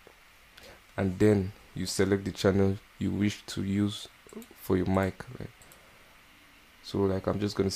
and then you select the channel you wish to use for your mic right? so like i'm just going to